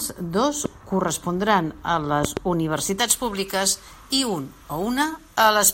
dos correspondran a les universitats públiques i un o una a les